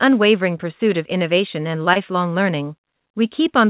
unwavering pursuit of innovation and lifelong learning, we keep on